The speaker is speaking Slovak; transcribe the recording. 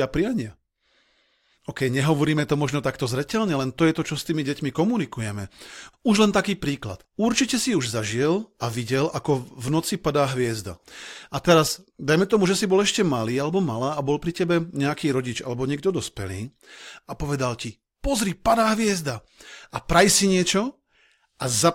a priania. OK, nehovoríme to možno takto zretelne, len to je to, čo s tými deťmi komunikujeme. Už len taký príklad. Určite si už zažil a videl, ako v noci padá hviezda. A teraz, dajme tomu, že si bol ešte malý alebo malá a bol pri tebe nejaký rodič alebo niekto dospelý a povedal ti, pozri, padá hviezda a praj si niečo a